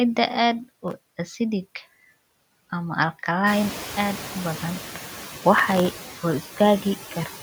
Ciidda aad u acidic ama alkaliin aad u badan waxay hor istaagi kartaa